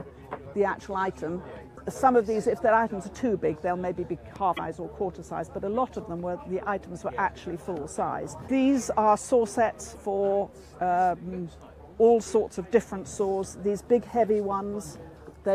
the actual item. Some of these, if their items are too big, they'll maybe be half size or quarter size, but a lot of them were the items were actually full size. These are saw sets for um, all sorts of different saws. These big heavy ones, they